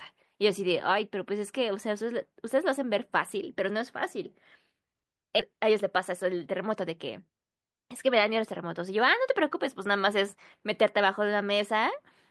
Y yo así de, ay, pero pues es que, o sea, ustedes, ustedes lo hacen ver fácil, pero no es fácil. En ellos, a ellos le pasa eso, el terremoto de que es que me dan miedo los terremotos. Y yo, ah, no te preocupes, pues nada más es meterte abajo de una mesa